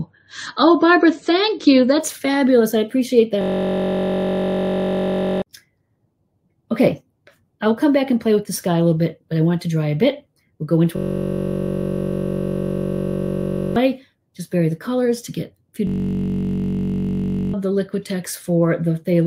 oh, Barbara, thank you. That's fabulous. I appreciate that okay, I'll come back and play with the sky a little bit, but I want it to dry a bit. We'll go into way. Just bury the colors to get few the Liquitex for the phthalo